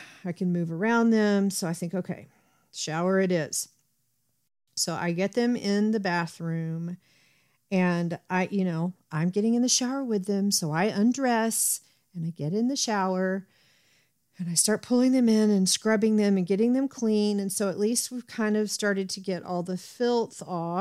I can move around them. So I think, okay, shower it is. So I get them in the bathroom and I, you know, I'm getting in the shower with them. So I undress and I get in the shower and I start pulling them in and scrubbing them and getting them clean. And so at least we've kind of started to get all the filth off.